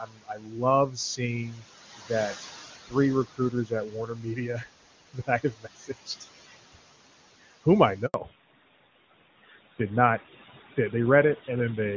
I'm. I love seeing that three recruiters at Warner Media that I have messaged, whom I know, did not. They, they read it and then they